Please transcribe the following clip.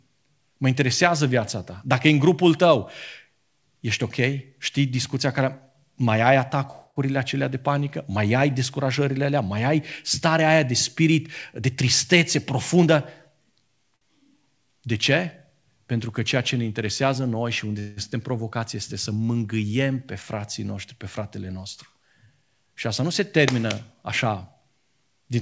Mă interesează viața ta. Dacă e în grupul tău, ești ok? Știi discuția care... Mai ai atacurile acelea de panică? Mai ai descurajările alea? Mai ai starea aia de spirit, de tristețe profundă? De ce? Pentru că ceea ce ne interesează noi și unde suntem provocați este să mângâiem pe frații noștri, pe fratele nostru. Și asta nu se termină așa,